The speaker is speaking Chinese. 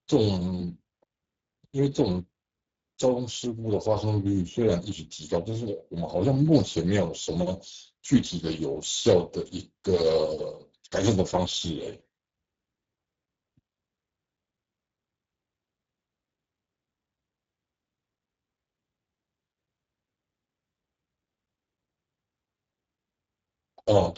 这种因为这种交通事故的发生率虽然一直提高，但是我们好像目前没有什么具体的有效的一个改善的方式诶。哦，